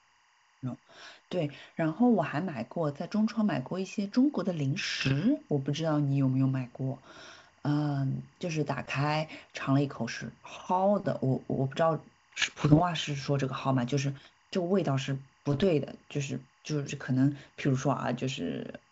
那种。对，然后我还买过，在中超买过一些中国的零食，我不知道你有没有买过。嗯，就是打开尝了一口是蒿的，我我不知道是普通话是说这个蒿吗？就是这个味道是不对的，就是就是可能，譬如说啊，就是